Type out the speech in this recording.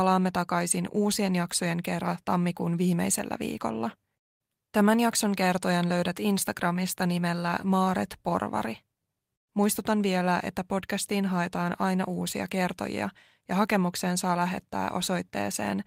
palaamme takaisin uusien jaksojen kerran tammikuun viimeisellä viikolla. Tämän jakson kertojan löydät Instagramista nimellä Maaret Porvari. Muistutan vielä, että podcastiin haetaan aina uusia kertojia ja hakemukseen saa lähettää osoitteeseen